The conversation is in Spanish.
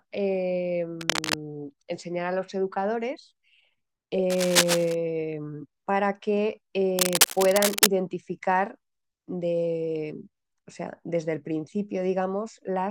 eh, enseñar a los educadores eh, para que eh, puedan identificar de, o sea, desde el principio, digamos, las